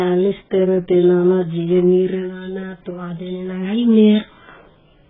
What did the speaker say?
yali setret ena na die yo nir ena na to vaden na anga i men ma.